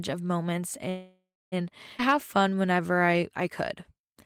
of moments and have fun whenever I, I could.